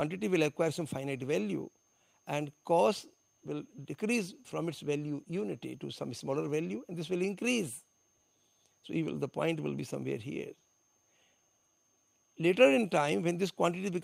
quantity will acquire some finite value and cos will decrease from its value unity to some smaller value and this will increase. So, will, the point will be somewhere here. Later in time when this quantity